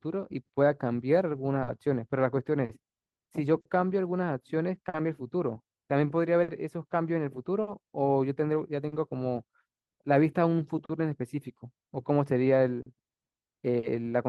futuro y pueda cambiar algunas acciones. Pero la cuestión es, si yo cambio algunas acciones, cambia el futuro. ¿También podría haber esos cambios en el futuro o yo tendré, ya tengo como la vista a un futuro en específico? ¿O cómo sería eh, la